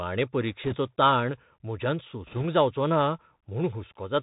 निमाणें परिक्षेचो ताण म्हज्यान सोसूंक जावचो ना म्हूण हुस्को जाता